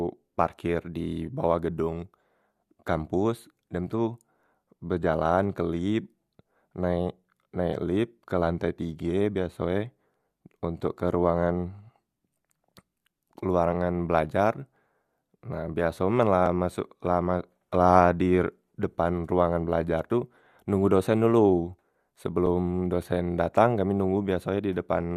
parkir di bawah gedong kampus, dem tu bejalan ke lip naek naek lip ke lantai tige biaso e ontok ke ruangan ruangan belajar, nah biaso e men la masok la ma la di depan ruangan belajar tu nonggo dosen dulu, sebelom dosen datang kami nonggo biaso e di depan